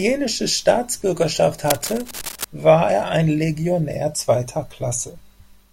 italienische Staatsbürgerschaft hatte, war er ein „Legionär zweiter Klasse“.